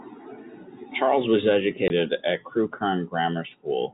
Charles was educated at Crewkerne Grammar School